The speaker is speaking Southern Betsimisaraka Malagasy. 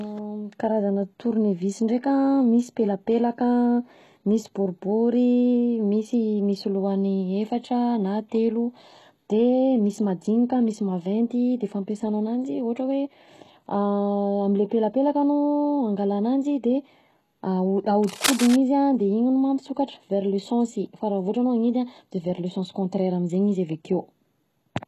Karazana tornevisy ndreka: misy pelapelaka an, Misy boribory, misy, misy lohany efatra na telo de misy madinika misy maventy de fampiasana ananjy ohatra hoe: amle pelakapelaka anao angala ananjy de ahodikodina izy an de iny no mampisokatra vers le sensy, fa raha voa ohatra anao anidy an de vers le sens contraire am'zegny izy avekeo